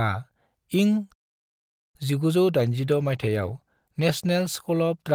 इं 1986 माइथायाव national school of